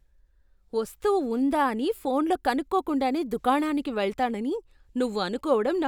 వస్తువు ఉందా అని ఫోన్లో కనుక్కోకుండానే దుకాణానికి వెళ్తానని నువ్వు అనుకోవడం